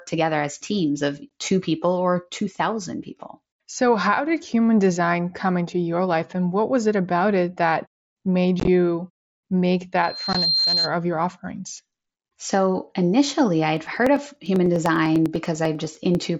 together as teams of two people or 2,000 people. So, how did human design come into your life, and what was it about it that made you make that front and center of your offerings? So initially, I'd heard of human design because I'm just into